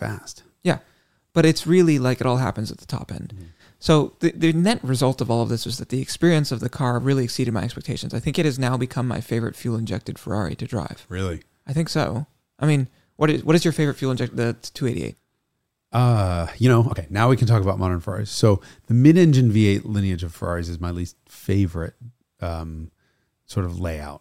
fast. Yeah, but it's really like it all happens at the top end. Mm-hmm. So the, the net result of all of this was that the experience of the car really exceeded my expectations. I think it has now become my favorite fuel injected Ferrari to drive. Really? I think so. I mean, what is what is your favorite fuel injected the 288? Uh, you know, okay, now we can talk about modern Ferraris. So the mid-engine V8 lineage of Ferraris is my least favorite um, sort of layout.